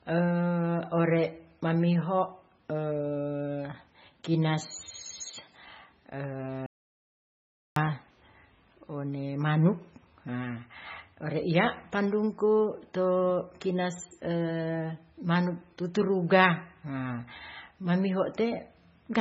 Ore' mamiho kinas one manuk ore' iya' pandungko to kinas manuk tuturuga. mamiho te